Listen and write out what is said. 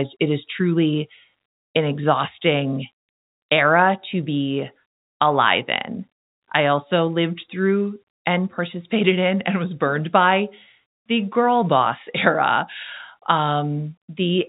It is truly an exhausting era to be alive in. I also lived through and participated in and was burned by the girl boss era um, the